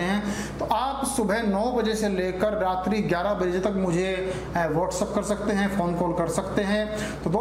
हैं तो आप सुबह नौ बजे से लेकर रात्रि ग्यारह बजे तक मुझे व्हाट्सअप कर सकते हैं फ़ोन कॉल कर सकते हैं तो